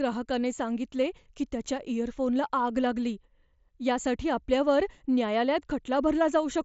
ग्राहकाने सांगितले की त्याच्या इयरफोनला आग लागली. यासाठी आपल्यावर न्यायालयात खटला भरला जाऊ